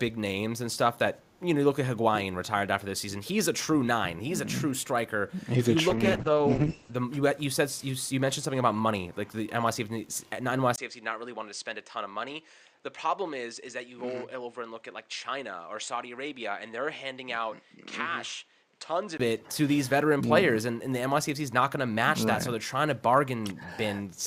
big names and stuff that you know, you look at Higuain retired after this season. He's a true nine. He's a mm-hmm. true striker. He's you look at though mm-hmm. the you you said you, you mentioned something about money, like the NYCFC NYCFC not really wanted to spend a ton of money. The problem is is that you mm -hmm. go mm-hmm. over and look at like China or Saudi Arabia, and they're handing out mm -hmm. cash. Tons of it to these veteran players, and, and the NYCFC is not going to match right. that. So they're trying to bargain bin